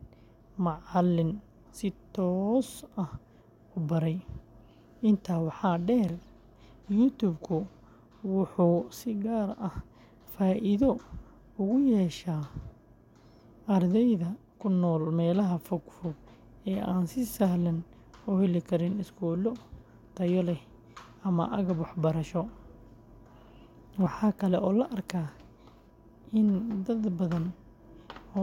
macalin si toos aah ubarey intaa waxa der youtube kuu wuhu si gar ah faido ogu yesha ardeyda kunol melaha fog fog ee an si sahlan kuhelii karin skulo tayo leh ama aga wax barasho maxa kale oo laarka ini dad badan